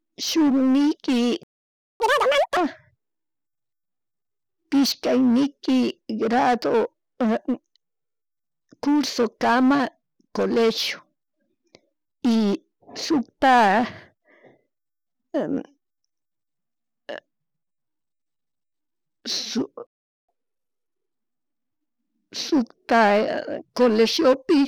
shuk niki grado manta pishka niki grado, cursokama colegio y shuktak shuckta colegiopi